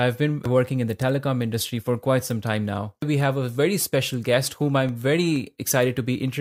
I've been working in the telecom industry for quite some time now. We have a very special guest whom I'm very excited to be